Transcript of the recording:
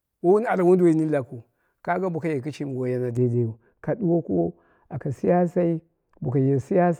wowun ala wonduwoi nini lakiu kaga boko kɨshimi woi yena dei deiyu, ka ɗuwoko aka siyasori boko ye siyasai